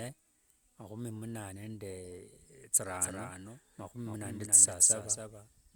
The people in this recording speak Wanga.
mahumi mnane nde tsirano, mahumi mnane nde tsisasava.